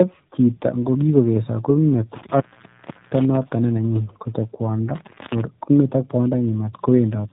chito ngo kikokeso kong'et noton ne nenyin koto kwondo kong'et ak boyondenyin mat kowendot